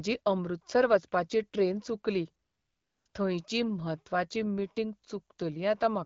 अमृतसर वचपाची ट्रेन चुकली, थंयची म्हत्वाची मिटींग चुकतली आतां